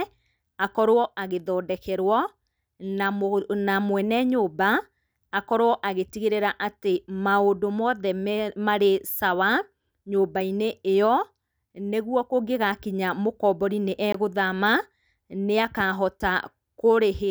akorwo agĩthondekerwo, na mwene nyũmba akorwo agĩtigĩrĩra atĩ maũndũ mothe marĩ sawa nyũmba-inĩ ĩyo, nĩguo kũngĩgakinya mũkombori nĩ egũthama, nĩakahota kũrĩhĩra